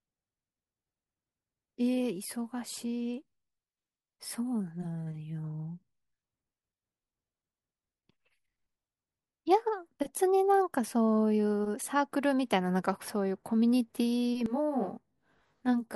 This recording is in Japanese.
ええ忙しい。そうなんよ。いや、別になんかそういうサークルみたいな、なんかそういうコミュニティも、なん